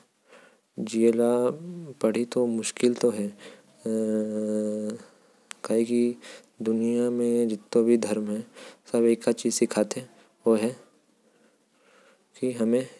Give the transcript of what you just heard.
जीना मुश्किल त। हवेल काबर की हर धर्म एके चीज सीखते आऊ ओ हे इंसानियत।